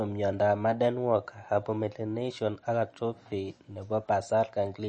miondop Marden Walker hypomelination ak atrophy nepo basal ganglia